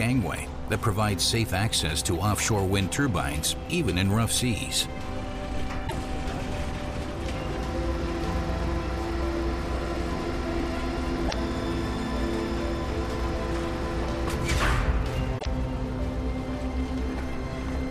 gangway that provides safe access to offshore wind turbines even in rough seas.